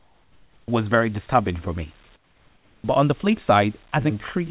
was very disturbing for me. But on the flip side, as a mm-hmm.